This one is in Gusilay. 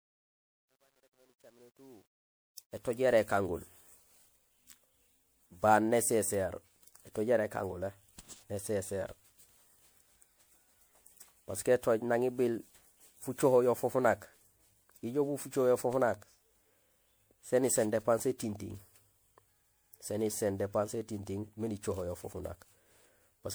Basilé ban nirégmé nicaméné tout; étooj yara ékangul, baan néséséér, étooj yara ékangul lé néséséér. Parce que étooj nang ibil fucoho yo fufunak, ijoow bu fucoho yo fufunak, sén iséén dépense ya tintiiŋ, sén iséén dépense ya tintiiŋ miin icoyo fufunak. Parce